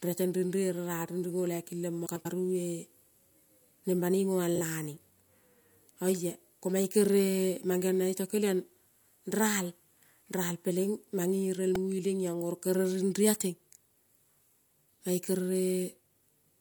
reteng renre, ere ral renre ngo laikilemang karue neng banoi ngoial laneng oia. Komae kere mang geong na iots keliang ral, ral peleng mange rel mueleng iong oro kere ring riateng. Mae kere